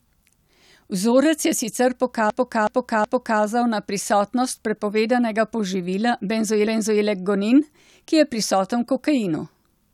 Vzorec je sicer pokazal na prisotnost prepovedanega poživila benzoilekgonin, ki je prisoten v kokainu.